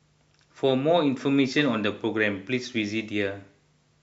for more information on the programme please visit here